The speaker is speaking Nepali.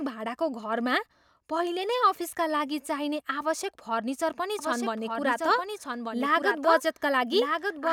भाडाको घरमा पहिले नै अफिसका लागि चाहिने आवश्यक फर्निचर पनि छन् भन्ने कुरा त लागत बचतका लागि